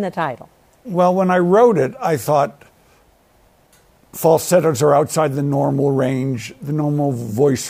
so, the title. Well, when I wrote it, I thought falsettos are outside the normal range, the normal voice